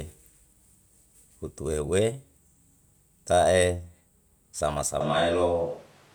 hutue ue ta'e sama samae lo